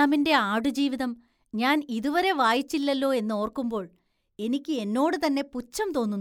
ആടുജീവിതം ഞാന്‍ ഇതുവരെ വായിച്ചില്ലലോ എന്നോര്‍ക്കുമ്പോള്‍ എനിക്ക് എന്നോട് തന്നെ പുച്ഛം തോന്നുന്നു.